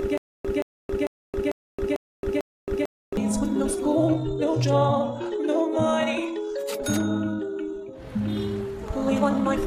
Days with no school, no job, no money. Leave on my